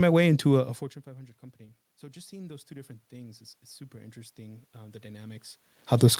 my way into a, a, Fortune 500 company. So just seeing those two different things is, is super interesting. Uh, the dynamics, how those